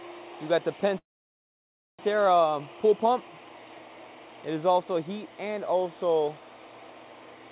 You got the Pentair pool pump. It is also heat and also